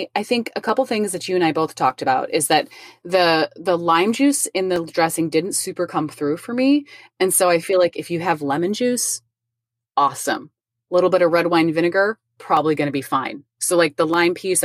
I think a couple things that you and I both talked about is that the the lime juice in the dressing didn't super come through for me, and so I feel like if you have lemon juice, awesome. A little bit of red wine vinegar, probably going to be fine. So like the lime piece